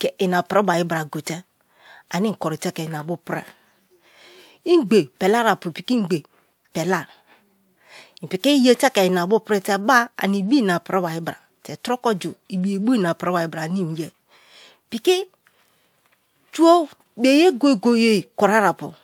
ke ina pri bai bra kote̠ ane inkori te ke ina bu prie, ingbe pelai apu piki ingbe pelai inpeki ye te ke ina bu prite ba ani ibi ina pri wa bra te turo koju ibie bo ina pri wai bra ane iye piki a beye goy goye kori apu